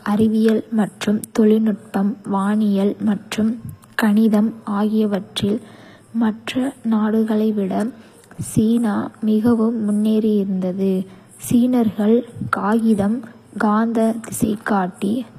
அறிவியல் மற்றும் தொழில்நுட்பம், வானியல் மற்றும் கணிதம் ஆகியவற்றில் மற்ற நாடுகளை விட சீனா மிகவும் முன்னேறியிருந்தது. சீனர்கள் காகிதம், காந்த திசைகாட்டி,